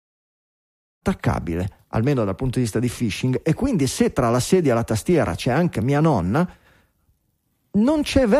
che è inattaccabile, almeno dal punto di vista di phishing, e quindi se tra la sedia e la tastiera c'è anche mia nonna, non c'è